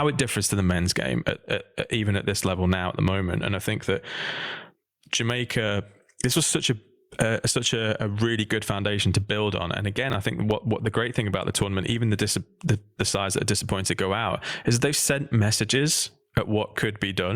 it differs to the men's game, at, at, at, even at this level now at the moment. And I think that Jamaica, this was such a uh, such a, a, really good foundation to build on. And again, I think what what the great thing about the tournament, even the dis- the, the sides that are disappointed go out, is they've sent messages at what could be done,